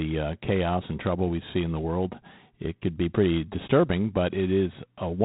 the uh, chaos and trouble we see in the world. It could be pretty disturbing, but it is uh,